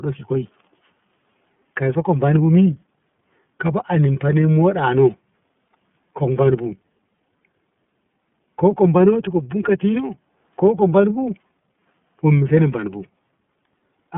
ɗoki koi kai so ka ban mi kaba anin fa mo ɗa no ko ban bu ko ka bano ka bun ka ti no ko ko ban bu wom bu sen a bom bu